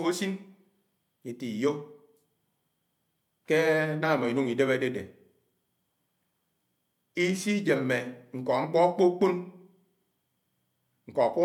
asin ãnye ate íyo ké ñangà imo ìnúng idép àdédé. Isìjèmé ñkọ ñkpọ àkpókpón ñkọ akùk